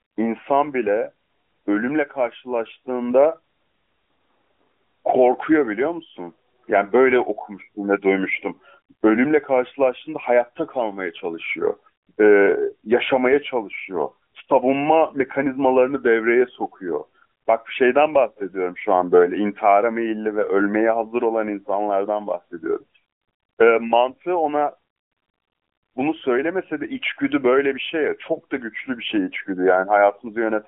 insan bile ölümle karşılaştığında korkuyor biliyor musun? Yani böyle okumuştum ve duymuştum. Ölümle karşılaştığında hayatta kalmaya çalışıyor. Ee, yaşamaya çalışıyor. Savunma mekanizmalarını devreye sokuyor. Bak bir şeyden bahsediyorum şu an böyle. İntihara meyilli ve ölmeye hazır olan insanlardan bahsediyorum. Ee, mantığı ona bunu söylemese de içgüdü böyle bir şey ya. Çok da güçlü bir şey içgüdü yani hayatımızı yöneten